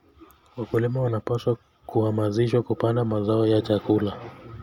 Wakulima wanapaswa kuhamasishwa kupanda mazao ya chakula.